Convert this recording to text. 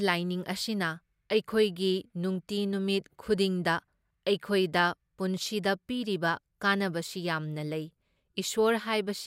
ꯂꯥꯏꯅꯤꯡ ꯑꯁꯤꯅ ꯑꯩꯈꯣꯏꯒꯤ ꯅꯨꯡꯇꯤ ꯅꯨꯃꯤꯠ ꯈꯨꯗꯤꯡꯗ ꯑꯩꯈꯣꯏꯗ ꯄꯨꯟꯁꯤꯗ ꯄꯤꯔꯤꯕ ꯀꯥꯟꯅꯕꯁꯤ ꯌꯥꯝꯅ ꯂꯩ, ꯏꯁ꯭ꯋꯔ ꯍꯥꯏꯕꯁꯤꯗꯤ